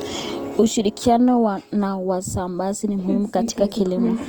Ushirikiano na wasambazaji ni muhimu katika kilimo.